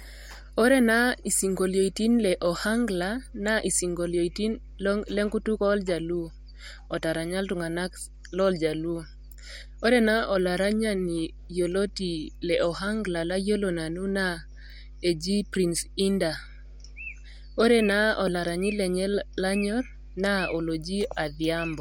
ore naa isinkoliotin le Ohangla naa isinkolitin le nkutuk ooljaluo, otaranya iltungana lojaluo. ore naa olaranyani yioloti loojaluo yioloti oji prince indah ore naa olaranyi lenye lanyor naa athiambo.